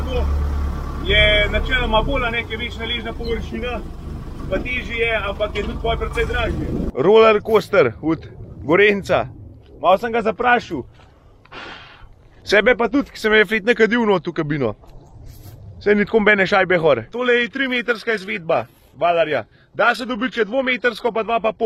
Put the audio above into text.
to je načeloma bolj nekaj več naležna površina, pa težji je, ampak je tudi poj predvsej dražji. Roller coaster od Gorenca. Malo sem ga zaprašil. Sebe pa tudi, ki se me je flit nekaj divno v to kabino. Se ni tako mene šajbe hore. Tole je 3 metrska izvedba, valarja. Da se dobi če 2 metrsko, pa 2 pa po.